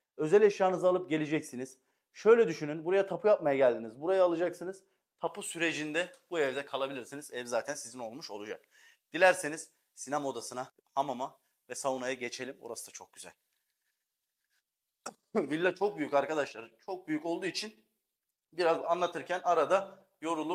Özel eşyanızı alıp geleceksiniz. Şöyle düşünün buraya tapu yapmaya geldiniz. Burayı alacaksınız. Tapu sürecinde bu evde kalabilirsiniz. Ev zaten sizin olmuş olacak. Dilerseniz sinema odasına, hamama ve saunaya geçelim. Orası da çok güzel. Villa çok büyük arkadaşlar. Çok büyük olduğu için biraz anlatırken arada yorulup